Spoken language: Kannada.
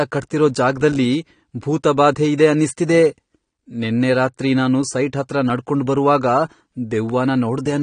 ಕಟ್ತಿರೋ ಜಾಗ್ದಲ್ಲಿ ಭೂತಬಾಧೆ ಇದೆ ಅನ್ನಿಸ್ತಿದೆ. ನೆನ್ನೆ ರಾತ್ರಿ ನಾನು ಸೈಟ್ ಹತ್ರ ನಡ್ಕೊಂಡ್ ಬರುವಾಗ ದೆವ್ವನ ನೋಡ್ದೆ